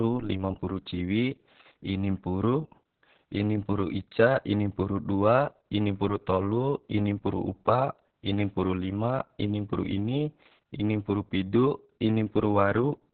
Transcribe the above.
lima mpuru ciwi ini mpuru ini mpuru ica ini mpuru dua ini mpuru tolu ini mpuru upa ini mpuru lima ini mpuru ini ini mpuru pidu ini mpuru waru